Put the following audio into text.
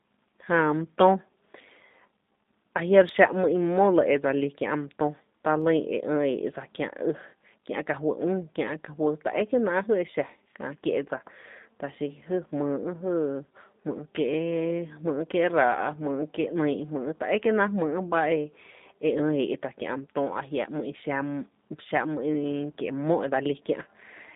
Jää mý töö, ajia’ro ä’ xa mo lɇ e dse lí kiä’ my töö, talýn ÿ’ éédsa kiä’ ka fy üü, tá e kié náá’ jy e xa kää kié’ dsa ta xí jy jmýý’ jy, jmý’ kiéé’ jmý’ kié’ ráá’, jmý’ kié’ nýý’, ta ekie náá’ jmý’ ba ba e éé’ tá’ kiä’ my töö jia ‘my’n xa mm xa ‘myn kie’ mó e dseli kiä’,